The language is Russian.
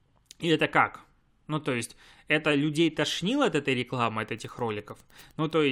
И это как? Ну, то есть, это людей тошнило от этой рекламы, от этих роликов? Ну, то